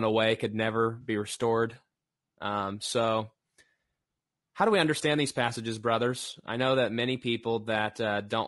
away could never be restored um, so, how do we understand these passages, brothers? I know that many people that uh, don't